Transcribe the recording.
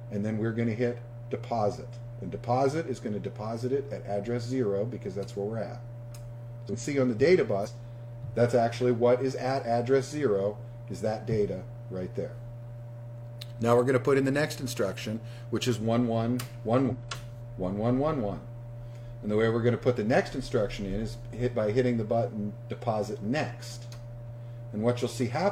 and then we're going to hit deposit. And deposit is going to deposit it at address 0 because that's where we're at. So see on the data bus, that's actually what is at address 0 is that data right there. Now we're going to put in the next instruction, which is 1111, 1111. And the way we're going to put the next instruction in is hit by hitting the button deposit next. And what you'll see happen